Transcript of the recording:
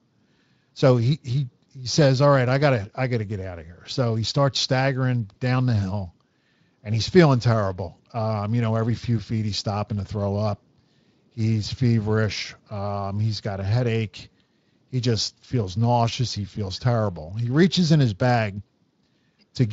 So he he he says, "All right, I gotta I gotta get out of here." So he starts staggering down the hill, and he's feeling terrible. Um, you know, every few feet he's stopping to throw up. He's feverish. Um, he's got a headache. He just feels nauseous. He feels terrible. He reaches in his bag to